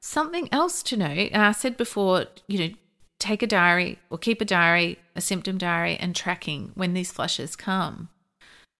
something else to note, I said before, you know, take a diary or keep a diary, a symptom diary, and tracking when these flushes come.